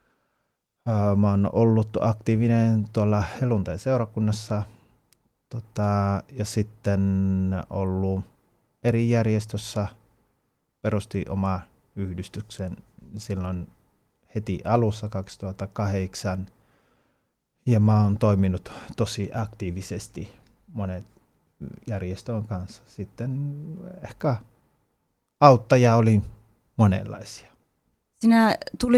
Mä oon ollut aktiivinen tuolla helluntai seurakunnassa tota, ja sitten ollut eri järjestössä, perusti oma yhdistyksen silloin heti alussa 2008 ja mä oon toiminut tosi aktiivisesti monet järjestön kanssa. Sitten ehkä auttaja oli monenlaisia. Sinä tulit